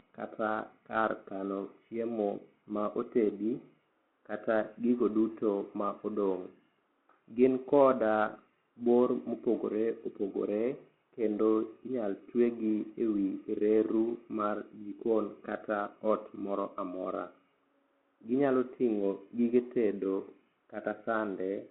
kata kar kano chiemo ma otedi kata gigo duto ma odong'. Gin koda bor mopogore opogore kendo inyal twegi e wi reru mar jikon kata ot moro amora. Ginyalo ting'o gige tedo kata sande